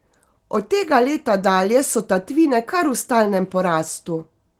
Od tega leta dalje so tatvine kar v stalnem porastu.